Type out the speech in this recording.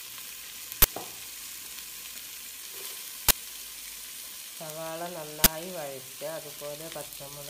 സവാള നന്നായി വഴറ്റുക അതുപോലെ പച്ചമുളക്